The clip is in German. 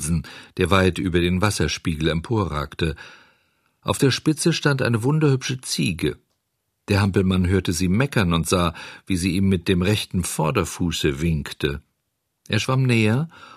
der weit über den Wasserspiegel emporragte. Auf der Spitze stand eine wunderhübsche Ziege. Der Hampelmann hörte sie meckern und sah, wie sie ihm mit dem rechten Vorderfuße winkte. Er schwamm näher